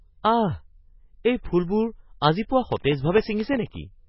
আহ! এই ফুলবোৰ আজি পুৱা সতেজভাৱে ছিঙিছে নেকি?